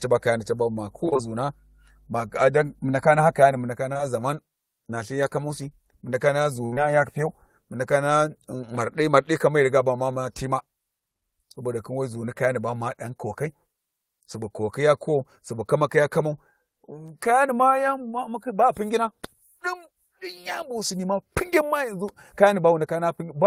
caba kayani caba ma kuwa zuwa zuna a dan mu ndaka naha kayani mu ndaka naha zaman na lthi ya kamusi mu ndaka naha zuna ya piyau mu ndaka naha mardi mardi kan mai riga mama tima. saboda khin we, zuni ba ma dighan kuwakai, subu kuwakhi ya kuwau, subu kamakhi ya kamau. Kayani ma yan u'makhi ba pugina, ɗin ɗin yani bu wu sinni ma pugginma yanzu kayani ma wu ndaka naha